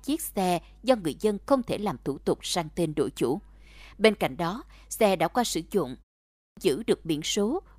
chiếc xe do người dân không thể làm thủ tục sang tên đổi chủ. Bên cạnh đó, xe đã qua sử dụng, giữ được biển số